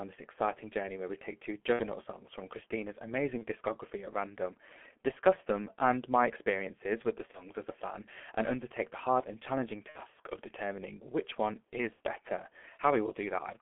on this exciting journey where we take two juggernaut songs from Christina's amazing discography at random, discuss them and my experiences with the songs as a fan, and undertake the hard and challenging task of determining which one is better. How we will do that, I've